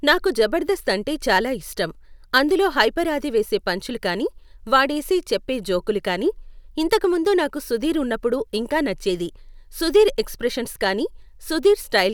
నాకు జబర్దస్త్ అంటే చాలా ఇష్టం, అందులో హైపర్ ఆది వేసే పంచులు కానీ వాడేసే చెప్పే జోకులు కానీ ఇంతకుముందు నాకు సుధీర్ ఉన్నపుడు ఇంకా నచ్చేది, సుధీర్ ఎక్సప్రెషన్స్ కానీ సుధీర్ స్టైల్